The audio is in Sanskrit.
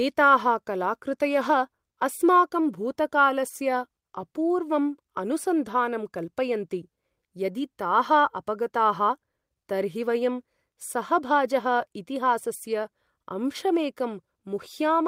एताः कलाकृतयः आस्माकं भूतकालस्य अपूर्वम् अनुसन्धानं कल्पयन्ति, यदि ताः अपगताः, तर्हि वयं सहभाजः इतिहासस्य अंशमेकं मुह्याम